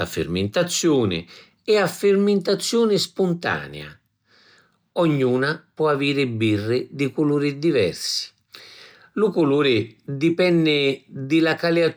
firmintaziuni e a firmintaziuni spuntania. Ognuna pò aviri birri di culuri diversi. Lu culuri dipenni di la caliatura